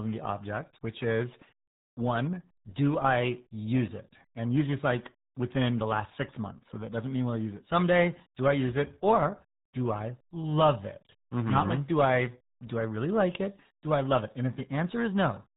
the object, which is one, do I use it? And usually it's like within the last 6 months. So that doesn't mean we'll use it someday. Do I use it or do I love it? Mm-hmm. Not like do I do I really like it? Do I love it? And if the answer is no